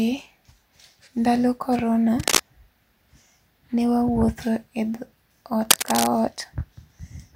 Eee, ndalo korona, newawuoto e dho ot ka ot,